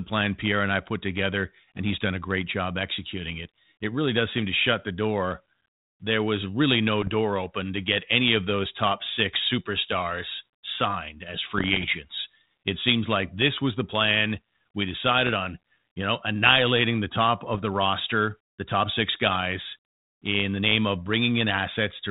plan Pierre and I put together, and he's done a great job executing it. It really does seem to shut the door. There was really no door open to get any of those top six superstars signed as free agents. It seems like this was the plan. We decided on, you know, annihilating the top of the roster, the top six guys, in the name of bringing in assets to